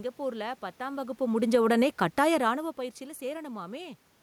சிங்கப்பூர்ல பத்தாம் வகுப்பு முடிஞ்ச உடனே கட்டாய ராணுவ பயிற்சியில சேரணுமாமே